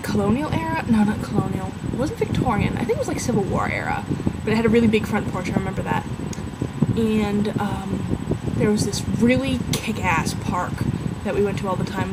colonial era? No, not colonial. It wasn't Victorian. I think it was like Civil War era. But it had a really big front porch, I remember that. And um, there was this really kick ass park that we went to all the time. It